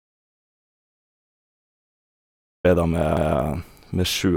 samarbeider jeg med med sju